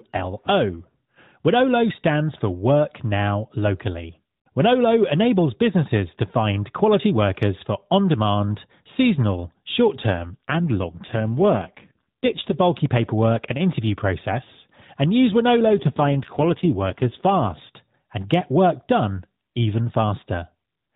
L O. Wonolo stands for Work Now Locally. Wonolo enables businesses to find quality workers for on demand, seasonal, short term, and long term work. Ditch the bulky paperwork and interview process, and use Wonolo to find quality workers fast and get work done even faster.